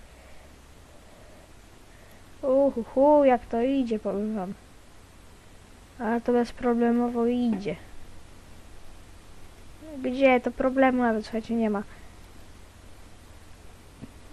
Uhuhu, jak to idzie, powiem wam. Ale to bezproblemowo idzie. Gdzie? To problemu nawet, słuchajcie, nie ma.